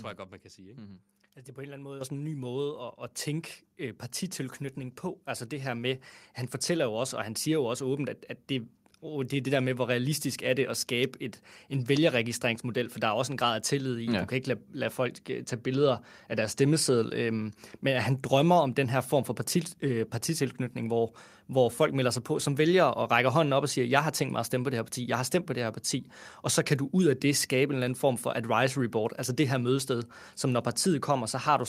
tror jeg mhm. godt, man kan sige. Ikke? Mm-hmm. Altså det er på en eller anden måde også en ny måde at, at tænke øh, partitilknytning på. Altså det her med, han fortæller jo også, og han siger jo også åbent, at, at det oh, det er det der med, hvor realistisk er det at skabe et, en vælgerregistreringsmodel, for der er også en grad af tillid i, ja. du kan ikke lade, lade folk øh, tage billeder af deres stemmeseddel, øhm, men han drømmer om den her form for parti, øh, partitilknytning, hvor, hvor folk melder sig på som vælgere og rækker hånden op og siger, jeg har tænkt mig at stemme på det her parti, jeg har stemt på det her parti, og så kan du ud af det skabe en eller anden form for advisory board, altså det her mødested, som når partiet kommer, så har du